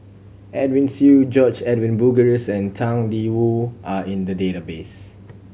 Edwin Siew George Edwin Bogaars and Tang Da Wu are in the database